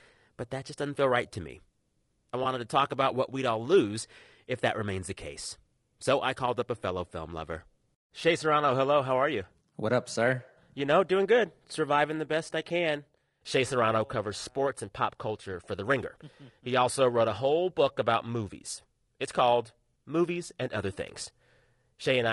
But that just doesn't feel right to me. I wanted to talk about what we'd all lose if that remains the case. So I called up a fellow film lover. Shea Serrano, hello, how are you? What up, sir? You know, doing good, surviving the best I can. Shea Serrano covers sports and pop culture for The Ringer. he also wrote a whole book about movies. It's called Movies and Other Things. Shea and